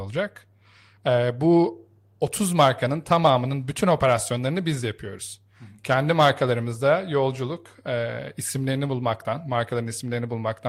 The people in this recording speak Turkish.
olacak. E, bu 30 markanın tamamının bütün operasyonlarını biz yapıyoruz. Kendi markalarımızda yolculuk e, isimlerini bulmaktan, markaların isimlerini bulmaktan,